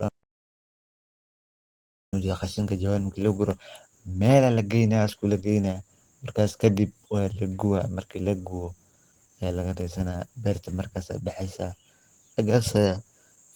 odhan jeedaa qashinka jawaan lagugu gurayo. Meelo la gaynaa isku laga gaynaa markaas ka dib way la guurro. Markii la guuro ay laga dhiir saaray beerta markaas baxeesa. Agar sayo